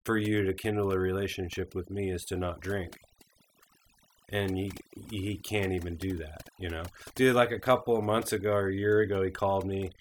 for you to kindle a relationship with me is to not drink and he he can't even do that you know dude like a couple of months ago or a year ago he called me